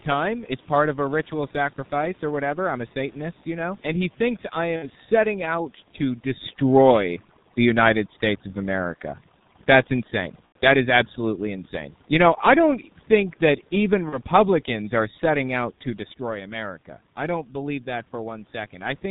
time. It's part of a ritual sacrifice or whatever. I'm a Satanist, you know? And he thinks I am setting out to destroy the United States of America. That's insane. That is absolutely insane. You know, I don't think that even Republicans are setting out to destroy America. I don't believe that for one second. I